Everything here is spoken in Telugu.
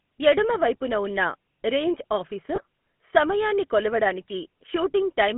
ఎడమ వైపున ఉన్న రేంజ్ ఆఫీసర్, సమయాన్ని కొలవడానికి షూటింగ్ టైమర్